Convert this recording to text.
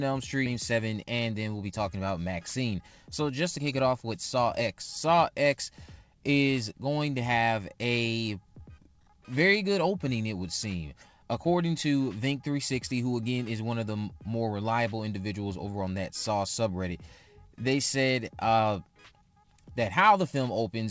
Elm Street, Scream 7, and then we'll be talking about MaXXXine. So just to kick it off with Saw X. Saw X is going to have a very good opening it would seem. According to Vinc360, who again is one of the more reliable individuals over on that Saw subreddit, they said uh that how the film opens